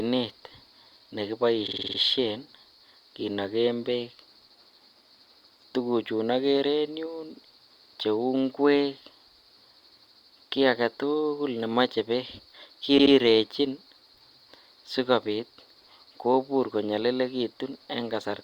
oinet nekiboishen kinoken beek tukuchun okeree en yuun cheuu ing'wek, kii ak ketukul nemoche beek kirechin sikobiit kobur konyolilekitun en kasarta